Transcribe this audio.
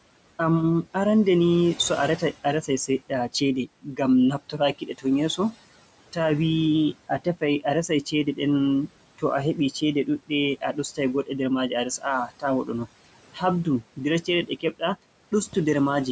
Ahm, arannde ni so a rec- resay see- ceede ngam naftoraaki-ɗe ton yeeso. Taa wii, a tefay- a resay ceede ɗen to a heɓii ceede ɗuuɗɗe, a ɗustay goɗɗe nder maaje a resa. Aa, taa waɗu non. Haɓdu nder ceede ɗe keɓ-ɗaa ɗustu nder maaje,